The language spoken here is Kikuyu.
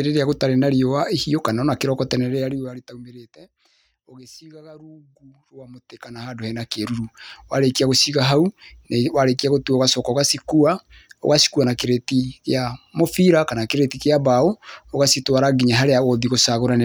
rĩrĩa gũtarĩ na riũa rĩhiũ kana ũna kĩroko tene rĩrĩa riũa rĩtaũmĩrete, ũgĩcigaga rũngũ rwa mũtĩ kana handũ hena kĩrũrũ, warĩkia gũciga haũ, warĩkia gũtua ũgacoka ũgacikũwa ũgacikũwa na kirĩti ya mũbira kana kirĩti kĩa mbao ũgacitwara nginya harĩa ũgũthiĩ gũcagũranĩria,